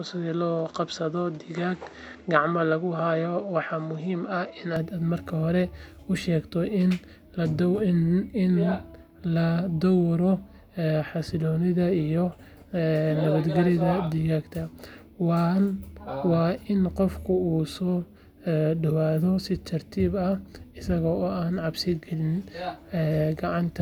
qabsado digaag gacmaha lagu hayo, waxa muhiim ah in aad marka hore u sheegto in la dhowro xasiloonida iyo nabadgelyada digaagga. Waa in qofku u soo dhowaadaa si tartiib ah isaga oo aan cabsi gelin, gacanta